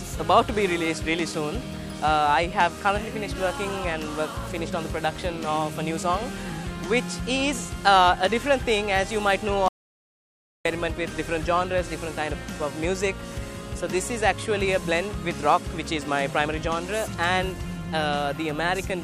about to be released really soon, uh, I have currently finished working and work, finished on the production of a new song which is uh, a different thing. As you might know experiment with different genres, different kind of, of music. So this is actually a blend with rock, which is my primary genre, and uh, the American